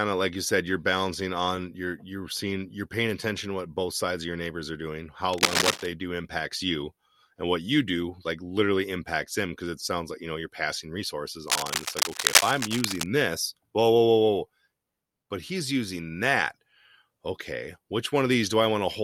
of like you said you're balancing on you're you're seeing you're paying attention to what both sides of your neighbors are doing how and what they do impacts you and what you do like literally impacts them because it sounds like you know you're passing resources on it's like okay if i'm using this whoa whoa whoa whoa but he's using that okay which one of these do i want to hold